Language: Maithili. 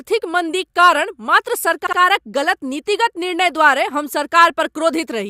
आर्थिक मन्दीक कारण मात्र सरकारक गलत नीतिगत निर्णय द्वारे हम सरकार पर क्रोधित रही।